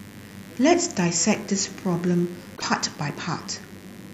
let's dissect this problem part by part